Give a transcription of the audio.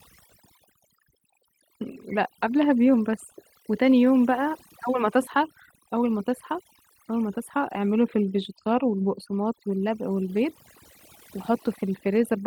لا قبلها بيوم بس وتاني يوم بقى اول ما تصحى اول ما تصحى اول ما تصحى اعمله في الفيجيتار والبقسماط واللبق والبيض وحطه في الفريزر